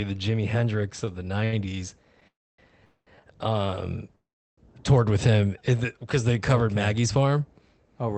the Jimi Hendrix of the '90s, um, toured with him because eh, they covered okay. Maggie's Farm. Oh,